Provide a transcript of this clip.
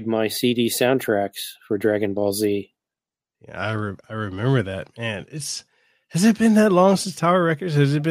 my CD soundtracks for Dragon Ball Z. Yeah, I re- I remember that man. It's has it been that long since Tower Records? Has it